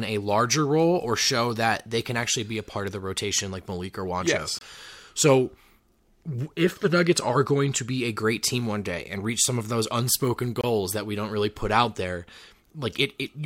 a larger role or show that they can actually be a part of the rotation, like Malik or Juancho. Yes. So if the Nuggets are going to be a great team one day and reach some of those unspoken goals that we don't really put out there, like it, it you,